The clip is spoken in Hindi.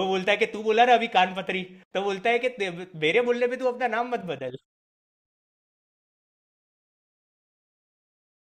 बोलता है कि तू बोला ना अभी कान पतरी तो बोलता है कि ते- मेरे बोलने पे तू अपना नाम मत बदल